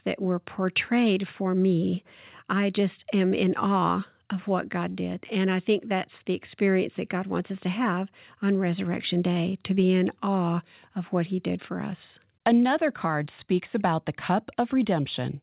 that were portrayed for me, I just am in awe of what God did. And I think that's the experience that God wants us to have on Resurrection Day to be in awe of what he did for us. Another card speaks about the cup of redemption.